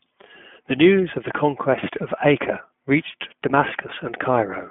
The news of the conquest of Acre reached Damascus and Cairo.